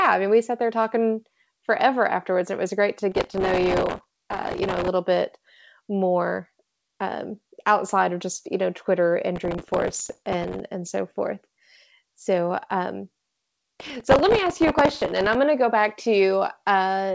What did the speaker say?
I mean, we sat there talking forever afterwards. It was great to get to know you, uh, you know, a little bit more um, outside of just you know Twitter and Dreamforce and and so forth. So um, so let me ask you a question, and I'm going to go back to uh,